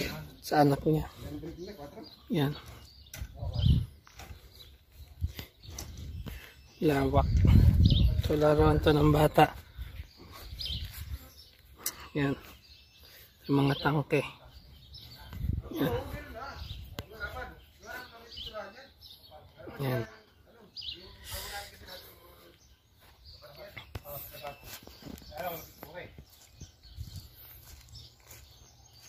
sa anak niya. Yan. Lawak. So, laruan to ng bata. Yan. Yung mga tangke. Yan. Yan.